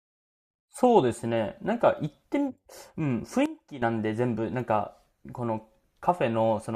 そうですね。なんか行ってみ、うん、雰囲気なんで全部、なんか、このカフェの、そ